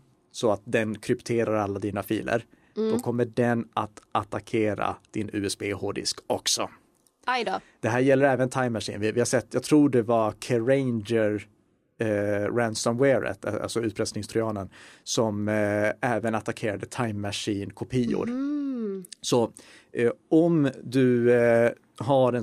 så att den krypterar alla dina filer. Mm. Då kommer den att attackera din USB-hårddisk också. Aj då. Det här gäller även timers. Vi, vi har sett, jag tror det var Keranger eh, ransomware, eh, alltså utpressningstrojanen, som eh, även attackerade Time Machine-kopior. Mm. Så eh, om du eh, har en